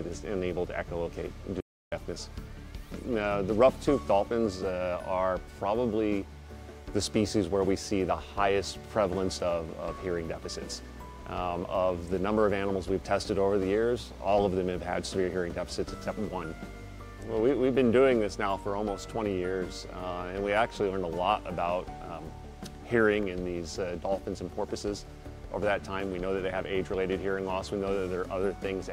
is unable to echolocate due deafness. Uh, the rough-toothed dolphins uh, are probably the species where we see the highest prevalence of, of hearing deficits. Um, of the number of animals we've tested over the years, all of them have had severe hearing deficits except one. Well, we, have been doing this now for almost 20 years, uh, and we actually learned a lot about hearing in these uh, dolphins and porpoises. Over that time, we know that they have age-related hearing loss. We know that there are other things that